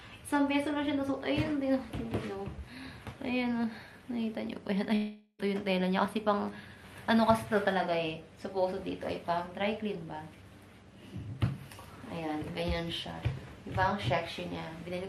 Isang beso na siya nasuot. Ayun, din ako. Ayan, nakita niyo po yan. ganito yung tela niya. Kasi pang, ano kasi to talaga eh. Supposo dito ay pang dry clean ba? Ayan, ganyan siya. Iba ang section niya. Binili